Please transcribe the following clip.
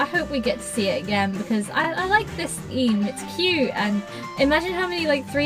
I hope we get to see it again because I, I, like this theme. It's cute and imagine how many like three